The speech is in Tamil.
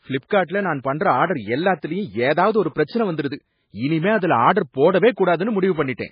பிளிப்கார்ட்ல நான் பண்ற ஆர்டர் எல்லாத்துலயும் ஏதாவது ஒரு பிரச்சனை வந்திருது, இனிமே அதுல ஆர்டர் போடவே கூடாதுனு முடிவு பண்ணிட்டேன்